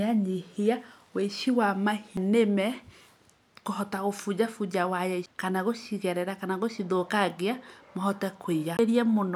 gũkũnyihanyihia ũici wa mahiũ nĩme kũhota kũbunjabunja waya kana gũcigerera kana gũcithũkagia mahote kũia. citeithĩrĩrie mũno